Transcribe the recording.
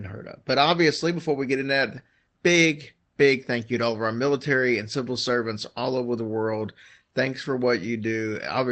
heard of. But obviously, before we get into that, big, big thank you to all of our military and civil servants all over the world. Thanks for what you do. Obviously,